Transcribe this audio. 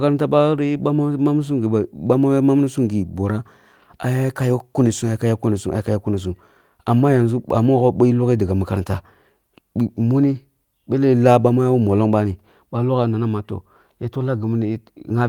makaranta bari bami swa manbisum ba mambusum gi bwani oh yaka yakkumusum yaka yakkunisun ya yakkumsum amma yanʒu bamogho bi loghe daga makaranta bwi muni beleh lah bami ah ya ko gi bani, bwa hogha nama toh ya tollah gimini ghyabi